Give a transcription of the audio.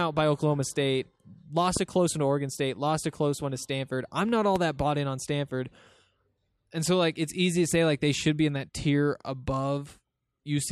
out by Oklahoma State lost a close one to Oregon State, lost a close one to Stanford. I'm not all that bought in on Stanford. And so like it's easy to say like they should be in that tier above